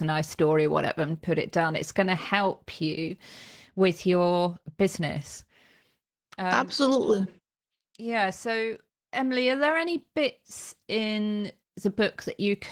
a nice story or whatever and put it down. It's going to help you with your business. Um, Absolutely. Yeah. So Emily, are there any bits in is a book that you